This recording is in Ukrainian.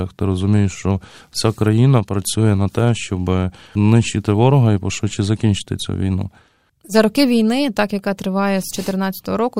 Ти розумієш, що вся країна працює на те, щоб нищити ворога і пошвидше закінчити цю війну. За роки війни, так яка триває з 2014 року,